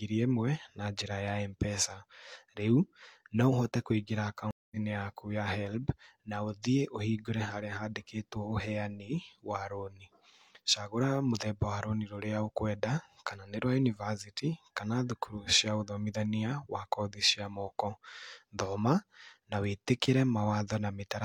ngiri ĩmwe na njĩra ya M-Pesa. Rĩu no ũhote kũingĩra akaũnti-inĩ yaku ya HELB na ũthiĩ ũhingũre úharĩa handĩkĩtwo ũheani wa rũni. Cagũa mũthemba ũrĩa wa rũni ũkwenda kana nĩ rwa university kana thukuru cia ũthomithania wa kothi cia moko. Thoma na wĩtĩkĩre mawatho ma